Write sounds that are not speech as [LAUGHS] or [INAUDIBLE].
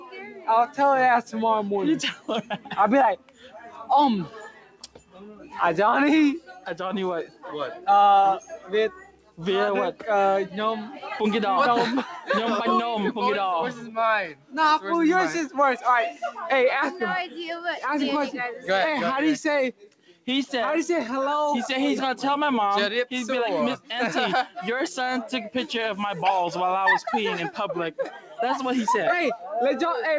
I'll tell her that tomorrow morning. You tell her. I'll be like, um, Adani. Adani what? What? Uh, with. Via uh, what? Uh, nom. Pungidong. [LAUGHS] Nom. by nom. Pungidong. Yours is mine. Nah, fool, yours is worse. All right. Hey, ask him. No idea what. Ask him a question. Hey, how do you say he said. How do you say hello. He said he's gonna tell my mom. He'd be like, Miss Auntie, your son took a picture of my balls while I was peeing in public. That's what he said. Hey, let John, hey,